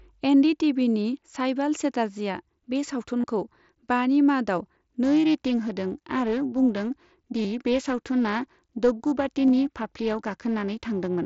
N D टिभिनि साइबाल चेटार्जिआ बे सावथुनखौ बानि मादाव नै रेटिं होदों आरो बुंदों दि बे सावथुना डग्गुबातीनि फाफ्लिआव गाखोनानै थांदोंमोन।